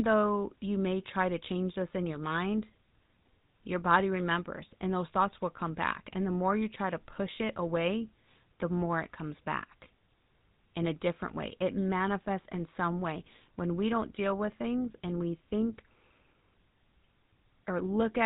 though you may try to change this in your mind, your body remembers and those thoughts will come back. And the more you try to push it away, the more it comes back in a different way. It manifests in some way. When we don't deal with things and we think or look